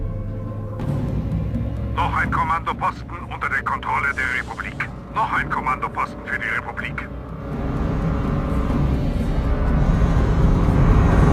Noch ein Kommandoposten unter der Kontrolle der Republik. Noch ein Kommandoposten für die Republik.